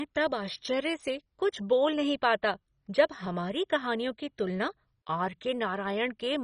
तब आश्चर्य से कुछ बोल नहीं पता जब हमारे कहानियों की तुलना आर.के. नारायण के